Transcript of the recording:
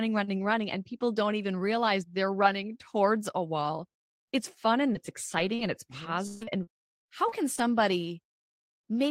running, running, running, and people don't even realize they're running towards a wall. It's fun and it's exciting and it's positive. And how can somebody maybe